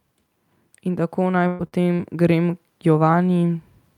In tako naj potem grem k Jovani?